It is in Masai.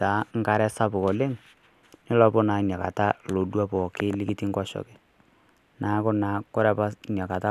taa nkare sapuk oleng' nulopu naa nia kata lodwa pooki likitii nkoshoke. Naaku naa kore apa nia kata